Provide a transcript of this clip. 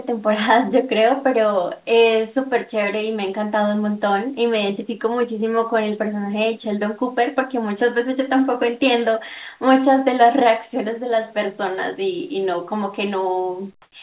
temporadas, yo creo, pero es súper chévere y me ha encantado un montón y me identifico muchísimo con el personaje de Sheldon Cooper porque muchas veces yo tampoco entiendo muchas de las reacciones de las personas y, y no, como que no,